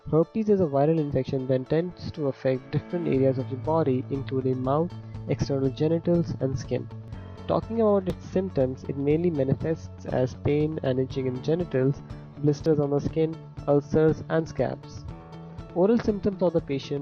Herpes is a viral infection that tends to affect different areas of the body including mouth, external genitals and skin. Talking about its symptoms, it mainly manifests as pain and itching in genitals, blisters on the skin, ulcers and scabs. Oral symptoms of the patient